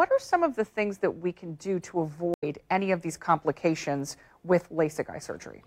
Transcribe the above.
are some of the things that we can do to avoid any of these complications with LASIK eye surgery?